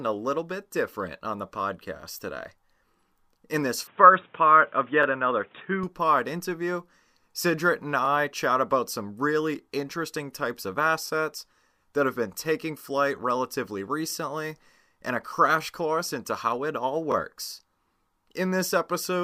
a little bit different on the podcast today. In this first part of yet another two part interview, Sidrit and I chat about some really interesting types of assets that have been taking flight relatively recently and a crash course into how it all works. In this episode,